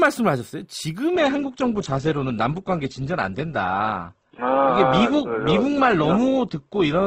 말씀을 하셨어요. 지금의 한국 정부 자세로는 남북 관계 진전 안 된다. 아, 이게 미국 그 미국 말 너무 듣고 이런